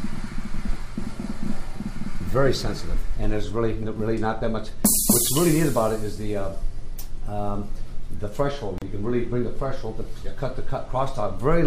Very sensitive, and there's really, really not that much. What's really neat about it is the uh, um, the threshold. You can really bring the threshold to cut the cut crosstalk, very